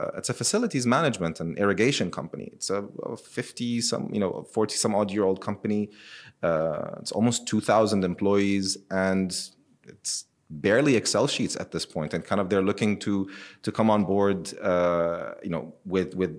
it's a facilities management and irrigation company. It's a, a 50 some, you know, 40 some odd year old company. Uh, it's almost 2000 employees and it's barely Excel sheets at this point, and kind of they're looking to to come on board, uh, you know, with with